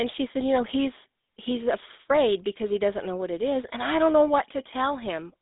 And she said, you know, he's he's afraid because he doesn't know what it is and I don't know what to tell him.